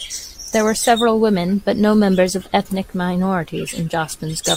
There were several women but no members of ethnic minorities in Jospin's